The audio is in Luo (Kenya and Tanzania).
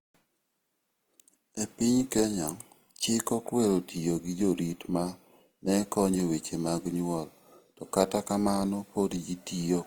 E piny Kenya, chik okwero tiyogi jorit ma ne konyo e weche mag nyuol to kata kamano pod jitiyo